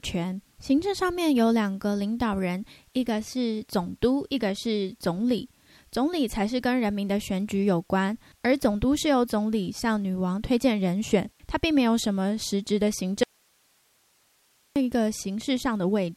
权。行政上面有两个领导人，一个是总督，一个是总理。总理才是跟人民的选举有关，而总督是由总理向女王推荐人选，他并没有什么实质的行政一个形式上的位